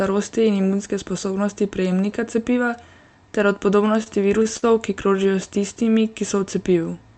starosti in imunske sposobnosti prejemnika cepiva ter od podobnosti virusov, ki krožijo, s tistimi, ki so v cepivu.